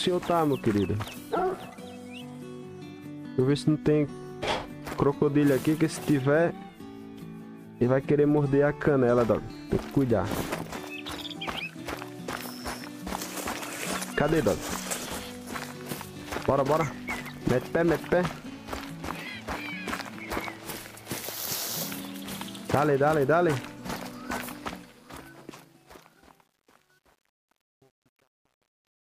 senhor tá, meu querido? Deixa eu ver se não tem crocodilo aqui, que se tiver... Ele vai querer morder a canela, dog. Tem que cuidar. Cadê, Dado? Bora, bora. Mete pé, mete pé. Dale, dale, dale. Pô, que caçada massa,